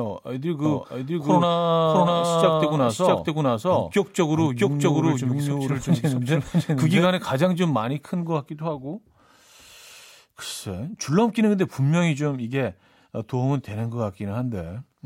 해요. 아이들이 그 코로나 시작되고 나서 본격적으로 육류를 좀 이렇게 섭취를 많이 했는데 그 기간에 가장 좀 많이 큰 것 같기도 하고 글쎄 줄넘기는 근데 분명히 좀 이게 도움은 되는 것 같기는 한데